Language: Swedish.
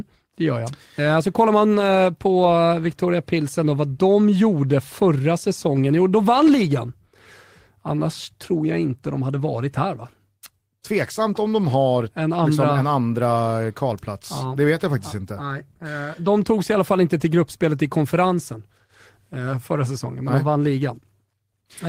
det gör jag. Eh, så kollar man eh, på Victoria Pilsen och vad de gjorde förra säsongen. Jo, då vann ligan. Annars tror jag inte de hade varit här va? Tveksamt om de har en liksom, andra, liksom en andra kvalplats. Ja. Det vet jag faktiskt ja, inte. Nej. Eh, de tog sig i alla fall inte till gruppspelet i konferensen eh, förra säsongen, men nej. de vann ligan.